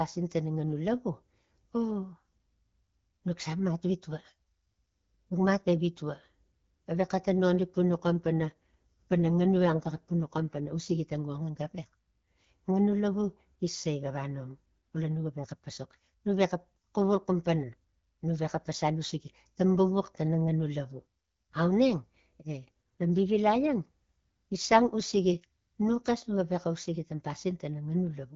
pasini tana nganu lavu o nuk sa mat evitua e vexa ta non rik punaxom pana pana nganu ang ga punaxom pana usigi ta ong ang gavex nganu lavu gi sei gavanom xula nuga vexa posox nu vexa xuvul xum pana nu vexa pasal usigi ta buvux tana nganu lavu auneng e tang vivilai ang gi sang usigi nuxas nu vexa usigi ta pasin tana nganu lavu